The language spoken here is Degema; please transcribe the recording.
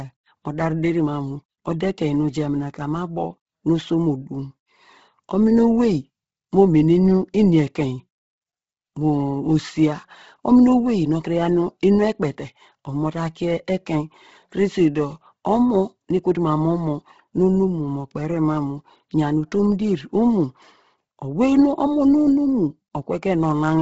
mo dar deria mam mu odo ekein nu oja mina ka abo oso nu odum, onuni owey mo mene nu ini ekein mo siya, omini owey me okuru yaw nu emi ekpete oyon mo ta ku ekein krese dor omo nu ekotu mam mo me onomo mo kperi mam mu yau utom dur omo, omo nu onomo okwe ke nu onagne